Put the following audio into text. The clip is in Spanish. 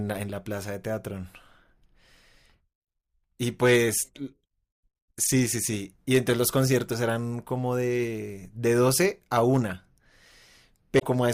la, en la plaza de Teatrón. Y pues, sí, sí, sí. Y entonces los conciertos eran como de, de doce a una como a